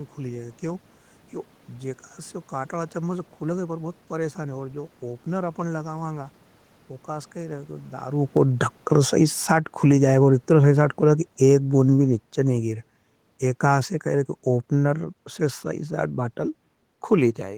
खुली जाएगा। क्यों, जोके आपका स्वागत है काटा वाला चम्मस थे खुलने जाएगा, पर बहुत परेसानी आवाग है। अपने बाटल के लिए एक ओपनर नहीं है, पर दुलने को भी अपने का डर नहीं रही थो, पर दुलने को भी अपने का डर नहीं